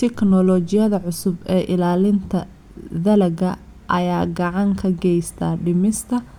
Tignoolajiyada cusub ee ilaalinta dalagga ayaa gacan ka geysta dhimista